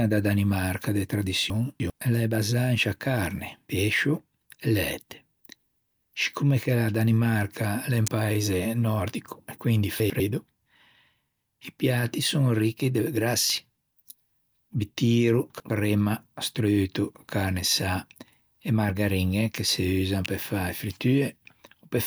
da Danimarca de tradiçion a l'é basâ in sciâ carne, pescio e læte. Sciccomme che a Danimarca l'é un paise nordico e quindi freido, i piâti son ricchi de grassi, bitîro, cremma, struto, carne sâ e margariñe che se usan pe fâ e frittue, pe